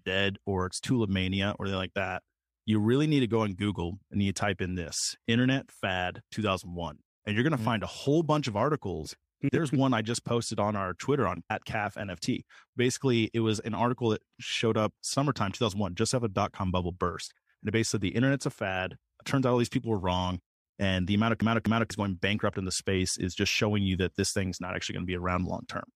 dead or it's tulip mania or they like that. You really need to go on Google and you type in this internet fad 2001 and you're going to mm-hmm. find a whole bunch of articles there's one I just posted on our Twitter on at calf NFT. Basically, it was an article that showed up summertime 2001, just after the dot com bubble burst. And it basically said the internet's a fad. It turns out all these people were wrong. And the amount of companies going bankrupt in the space is just showing you that this thing's not actually going to be around long term.